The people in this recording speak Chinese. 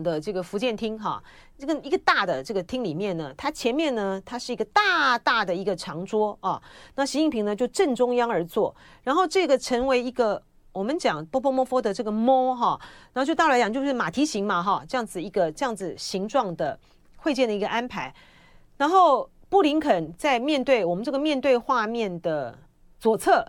的这个福建厅，哈，这个一个大的这个厅里面呢，它前面呢，它是一个大大的一个长桌啊。那习近平呢就正中央而坐，然后这个成为一个我们讲“波波摩佛”的这个“摸哈，然后就大来讲就是马蹄形嘛哈，这样子一个这样子形状的会见的一个安排。然后布林肯在面对我们这个面对画面的左侧。